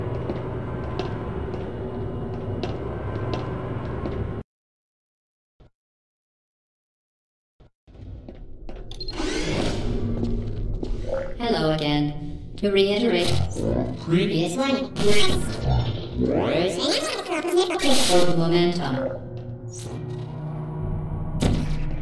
To reiterate, previous one, nice. Critical momentum.